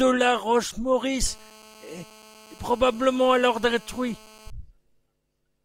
la Roche-Maurice est probablement alors détruit.